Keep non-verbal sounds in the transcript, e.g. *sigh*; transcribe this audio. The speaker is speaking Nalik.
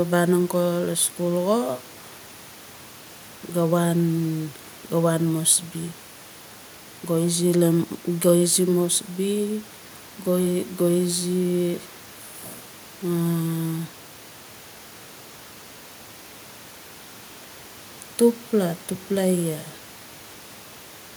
ga canong la skul xo ga waan moresby ga izi moresby ga izi *hesitation* tupla yia